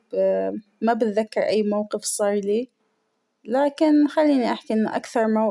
ما بتذكر أى موقف صارلى ، لكن خلينى أحكى إن أكثر